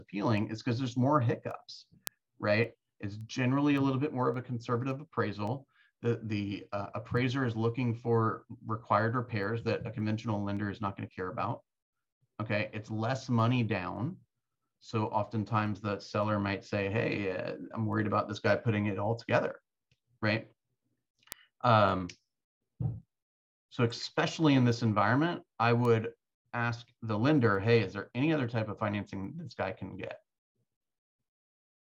appealing is because there's more hiccups, right? It's generally a little bit more of a conservative appraisal. The, the uh, appraiser is looking for required repairs that a conventional lender is not going to care about. Okay, it's less money down. So oftentimes the seller might say, hey, uh, I'm worried about this guy putting it all together, right? Um, so especially in this environment, I would ask the lender, hey, is there any other type of financing this guy can get?